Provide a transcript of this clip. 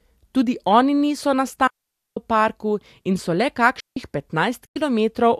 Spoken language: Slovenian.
Tudi oni niso nastanjeni v parku in so le kakšnih petnajst kilometrov